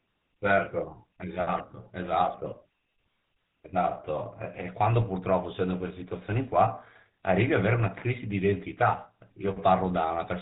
Certo, esatto, esatto. Esatto, e e quando purtroppo c'è in queste situazioni qua, arrivi ad avere una crisi di identità. Io parlo da una